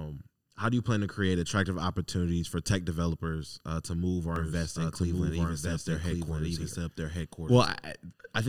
how do you plan to create attractive opportunities for tech developers uh, to move or invest in Cleveland, even set up their headquarters here? Well, I, I